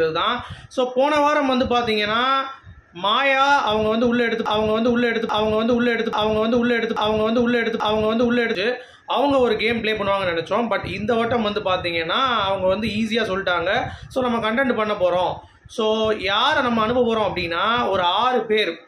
தான் ஸோ போன வாரம் வந்து பார்த்தீங்கன்னா மாயா அவங்க வந்து உள்ளே எடுத்துப்பாங்க வச்சுட்டு அவங்க ஒரு கேம் ப்ளே பண்ணுவாங்கன்னு நினச்சோம் பட் இந்த வட்டம் வந்து பார்த்திங்கன்னா அவங்க வந்து ஈஸியாக சொல்லிட்டாங்க ஸோ நம்ம கண்டென்ட் பண்ண போகிறோம் ஸோ யாரை நம்ம அனுப்ப போகிறோம் அப்படின்னா ஒரு ஆறு பேர்